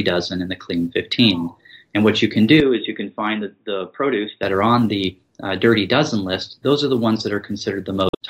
Dozen and the Clean 15. And what you can do is you can find the, the produce that are on the uh, Dirty Dozen list, those are the ones that are considered the most